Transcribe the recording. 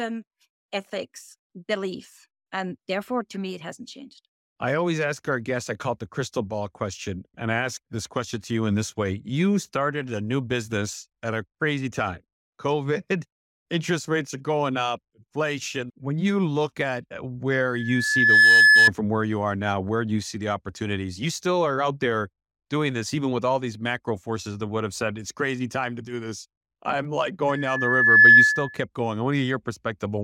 ethics belief. And therefore, to me, it hasn't changed. I always ask our guests, I call it the crystal ball question. And I ask this question to you in this way You started a new business at a crazy time, COVID, interest rates are going up, inflation. When you look at where you see the world going from where you are now, where do you see the opportunities? You still are out there doing this, even with all these macro forces that would have said it's crazy time to do this. I'm like going down the river, but you still kept going. I want to get your perspective on